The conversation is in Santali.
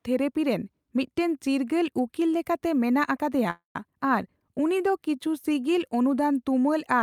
ᱛᱷᱮᱨᱮᱯᱤ ᱨᱮᱱ ᱢᱤᱫᱴᱟᱝ ᱪᱤᱨᱜᱟᱹᱞ ᱩᱠᱤᱞ ᱞᱮᱠᱟᱛᱮ ᱢᱮᱱᱟᱜ ᱟᱠᱟᱫᱮᱭᱟ ᱟᱨ ᱩᱱᱤᱫᱚ ᱠᱤᱪᱷᱩ ᱥᱤᱜᱤᱞ ᱚᱱᱩᱫᱟᱱ ᱛᱩᱢᱟᱹᱞ